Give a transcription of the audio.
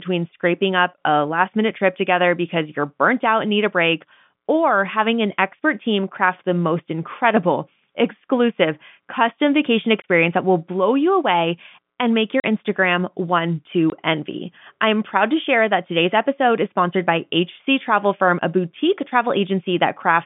between scraping up a last minute trip together because you're burnt out and need a break, or having an expert team craft the most incredible, exclusive, custom vacation experience that will blow you away and make your Instagram one to envy. I am proud to share that today's episode is sponsored by HC Travel Firm, a boutique travel agency that crafts